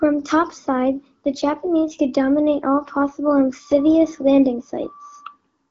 From 'Topside', the Japanese could dominate all possible amphibious landing sites.